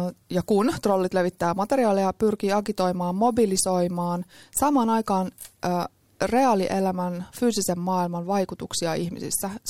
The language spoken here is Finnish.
ja kun trollit levittää materiaalia, pyrkii agitoimaan, mobilisoimaan samaan aikaan reaalielämän, fyysisen maailman vaikutuksia ihmisissä.